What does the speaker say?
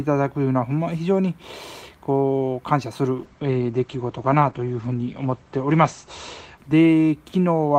ただくというのは、ほんま非常にこう感謝する、えー、出来事かなというふうに思っております。で昨日は